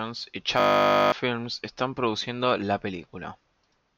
y Chapter Films están produciendo la película.